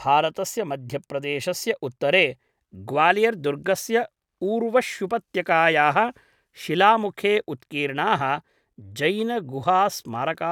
भारतस्य मध्यप्रदेशस्य उत्तरे, ग्वालियर्दुर्गस्य ऊर्वश्युपत्यकायाः शिलामुखे उत्कीर्णाः जैनगुहास्मारकाः,